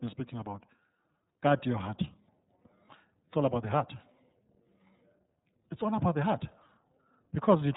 been speaking about. Guard your heart. It's all about the heart. It's all about the heart. Because you